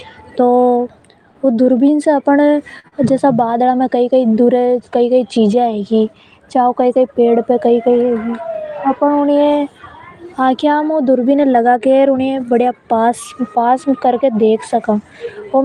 ऊ दूरबीन से अपन जसा की बादल में कई कई जा रियो या फेर पेड़ पर कई कई दूर पक्षी है ऊनी ये अपन आसानी से देख सका। अपन आकिया में पास में लगाकर फेर देखा। दूरबीन